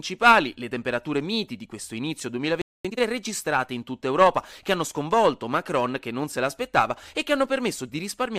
principali, le temperature miti di questo inizio 2023 registrate in tutta Europa, che hanno sconvolto Macron che non se l'aspettava e che hanno permesso di risparmiare